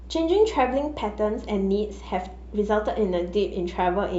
changing travelling patterns and needs have resulted in a dip in travel